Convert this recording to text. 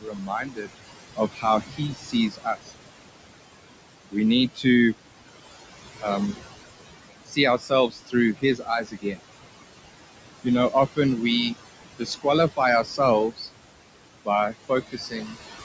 reminded of how He sees us. We need to um, see ourselves through His eyes again. You know, often we disqualify ourselves by focusing